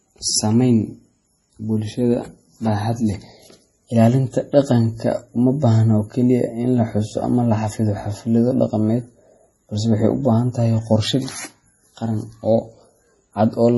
saameyn bulsheed oo baaxad leh. Ilaalinta dhaqanka uma baahna oo keliya in la xuso ama la xafido xaflado dhaqameed, balse waxay u baahan tahay qorshe qaran oo cad oo